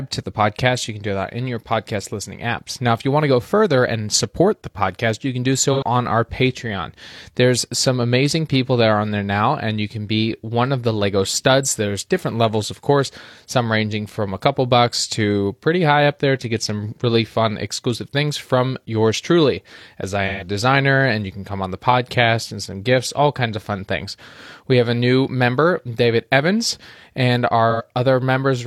to the podcast. You can do that in your podcast listening apps. Now, if you want to go further and support the podcast, you can do so on our Patreon. There's some amazing people that are on there now, and you can be one of the Lego studs. There's different levels, of course, some ranging from a couple bucks to pretty high up there to get some really fun exclusive things from yours truly, as I designer, and you can come on the podcast and some gifts, all kinds of fun things. We have a new member, David Evans, and our other members,